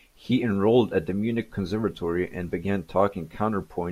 He enrolled at the Munich conservatory and began taking counterpoint